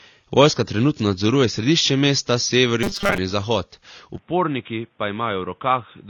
Vojska trenutno nadzoruje središče mesta, sever in skrajni zahod, uporniki pa imajo v rokah